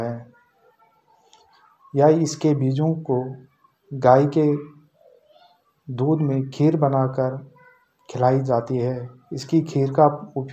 है या इसके बीजों को गाय के दूध में खीर बनाकर खिलाई जाती है इसकी खीर का